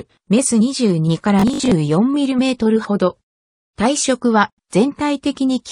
メス22から 24mm ほど。体色は全体的に気